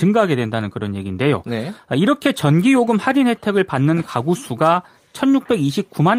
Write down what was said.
증가하게 된다는 그런 얘기인데요. 네. 아, 이렇게 전기 요금 할인 혜택을 받는 가구 수가 1,629만